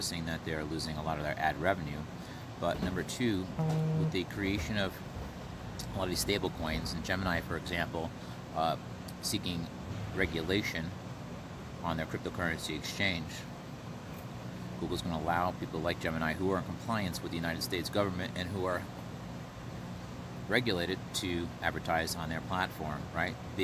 noticing that they're losing a lot of their ad revenue. But number two, with the creation of a lot of these stable coins, and Gemini, for example, uh, seeking regulation on their cryptocurrency exchange, Google's going to allow people like Gemini who are in compliance with the United States government and who are regulated to advertise on their platform, right?